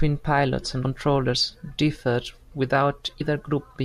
pilots and controllers differed without either group